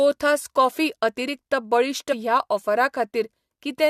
कोथास कॉफी अतिरिक्त बळिश्ट ह्या ऑफरा खातीर कितें